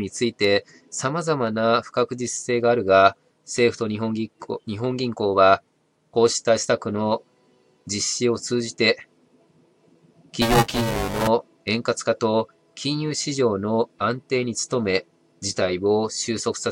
について様々な不確実性があるが、政府と日本銀行日本銀行はこうした施策の実施を通じて企業金融の円滑化と金融市場の安定に努め、事態を収束さ